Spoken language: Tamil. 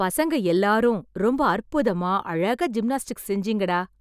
பசங்க எல்லாரும் ரொம்ப அற்புதமா, அழகா ஜிம்னாஸ்டிக்ஸ் செஞ்சீங்கடா...